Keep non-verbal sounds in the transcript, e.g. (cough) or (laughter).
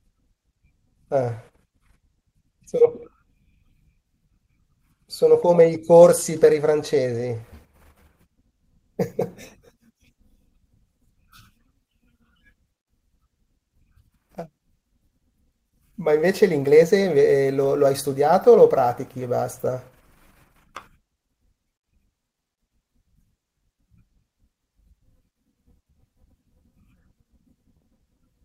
Ah, sono sono come i corsi per i francesi. (laughs) Ma invece l'inglese eh, lo, lo hai studiato o lo pratichi e basta?